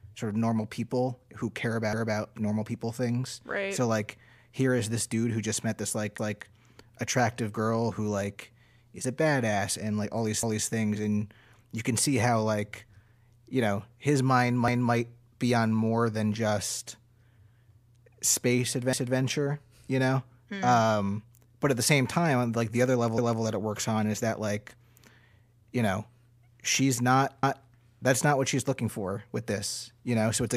sort of normal people who care about normal people things. Right. So like here is this dude who just met this like attractive girl who like is a badass and like all these things and you can see how like you know his mind might be on more than just space adventure, you know? Mm. Um but at the same time like the other level that it works on is that like you know she's not that's not what she's looking for with this, you know? So it's a